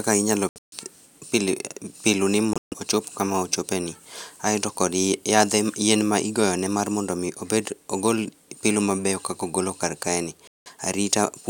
kaka inyalo pidh piluni mondo ochop kama ochopeni aito kod yien ma igoyone mar mondo omi ogol pilu mabeyo kaka ogolo karkae ni,